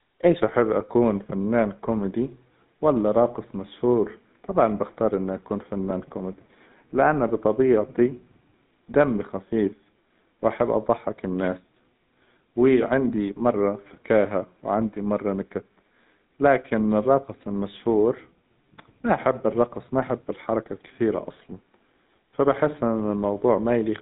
إيش أحب أكون فنان كوميدي ولا راقص مشهور؟ طبعا باختار إني أكون فنان كوميدي، لأن بطبيعتي دمي خفيف، وأحب أظحك الناس وعندي مرة فكاهة وعندي مرة نكت، لكن الراقص المشهور ما أحب الرقص ما أحب الحركة الكثيرة أصلا، فبحس إن الموظوع ما يليق